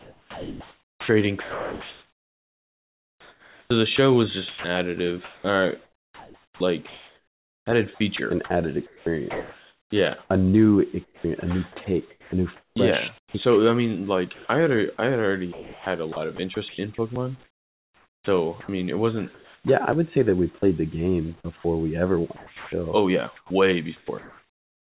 the trading cards. So the show was just an additive, uh, like added feature, an added experience yeah a new experience a new take a new fresh yeah. Take. so i mean like i had a, i had already had a lot of interest in pokemon so i mean it wasn't yeah i would say that we played the game before we ever watched the show oh yeah way before